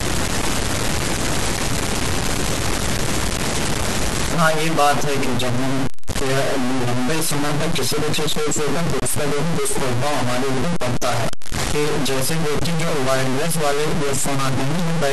हाँ ये बात है कि जब हम यह लंबे समय तक किसी भी चीज़ का यूज करते हैं तो उसका जो है दुष्प्रभाव हमारे ऊपर पड़ता है कि जैसे देखिए जो वायरलेस वाले ईयरफोन आते हैं ये